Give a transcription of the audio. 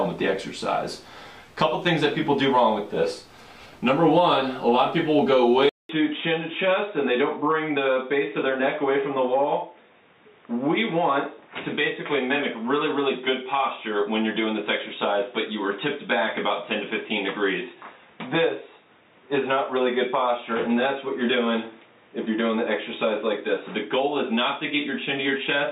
with the exercise. Couple things that people do wrong with this. Number one, a lot of people will go way too chin to chest and they don't bring the base of their neck away from the wall. We want to basically mimic really, really good posture when you're doing this exercise, but you are tipped back about 10 to 15 degrees. This is not really good posture, and that's what you're doing if you're doing the exercise like this. So the goal is not to get your chin to your chest.